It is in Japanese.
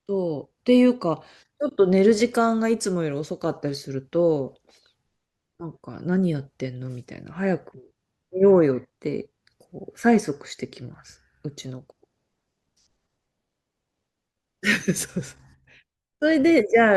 そう、っていうか、ちょっと寝る時間がいつもよ、なんか、何やってんのみたいな、早く寝ようよって、こう、催促してきます、うちの子。そうそう。それで、じゃ